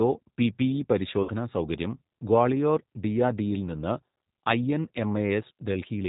PPE പരിശോധന സൗകര്യം ഗ്വാളിയോർ ഡിആർഡിഇയിൽ നിന്ന് ഐഎൻ എംഎഎസ് ഡൽഹിയിലേക്ക്